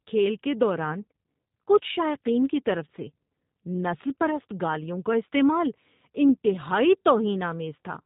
کھیل کے دوران کچھ شائقین کی طرف سے نسل پرست گالیوں کا استعمال انتہائی توہین آمیز تھا۔